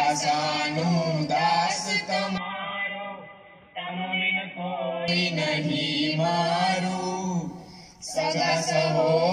દાસાનું દાસ તમારો તમ વિન કોઈ નહીં મારું સગા સહોદર